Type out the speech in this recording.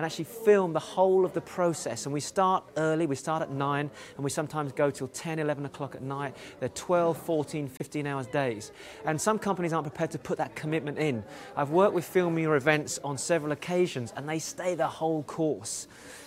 actually film the whole of the process. And we start early, we start at nine and we sometimes go till 10, 11 o'clock at night. They're 12, 14, 15 hours days. And some companies aren't prepared to put that commitment in. I've worked with Film Your Events on several occasions and they stay the whole course.